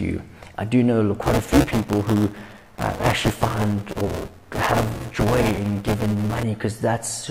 you. I do know quite a few people who uh, actually find or have joy in giving money because that's